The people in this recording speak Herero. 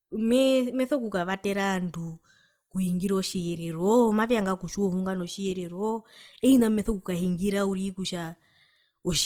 me meso kukavatera ovandu okuhingira otjihereroo mavevanga okutjiwa ohunga notjiherero ovina mbimeso kukahingira kutja